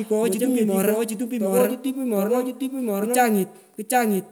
mochamnye pich koghochitu pich morun tokoghochitu pich morun ooh kuchangit